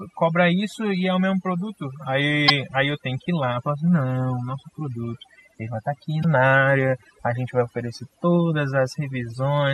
cobra isso e é o mesmo produto". Aí aí eu tenho que ir lá, falar assim: "Não, nosso produto, ele vai estar aqui concessionária, a gente vai oferecer todas as revisões,